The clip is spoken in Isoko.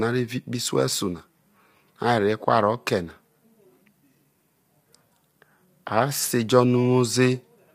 no̱ a re̱ vi kpoho̱ isuesuna nọ a re ro ekwa roke na se ejo no̱ uwou ze